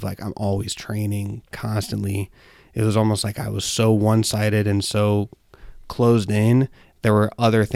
like I'm always training constantly, it was almost like I was so one sided and so closed in. There were other